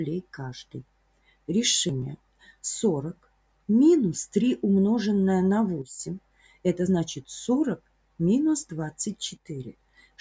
рублей каждый? Решение 40 минус 3 умноженное на 8. Это значит 40 минус 24.